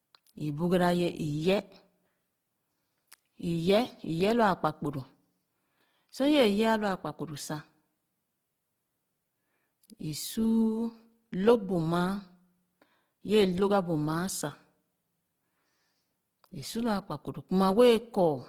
i bogara ye i yɛh iyɛh iyɛh lo akpakpuru sor ye yɛh lo akpakpuru sa i suu lōg bu maa ye lōg ga bu maa sa i su lo akpakpuru kuma wɛɛ kɔɔ